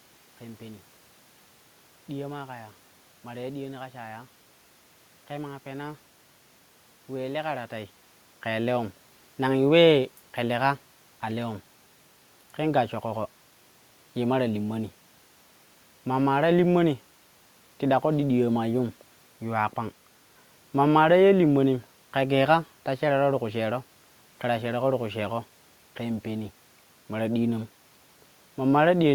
Ƙen peni, diya mai ƙaya, ma ta iya diyani ka shayi ya, ke maa pena ule leka ta tei, kei lewon nangi ulee ke leka a lewom, ƙen gashsho ƙoƙo ye ma ta limmani mam maa ta limmani tida ƙoɗɗi diyaa mai yum yuwa kpang man maa ta iya limmanim ƙe geega ta sherero ti ku sheero ƙe ma ta dinam, man maa ta diyanim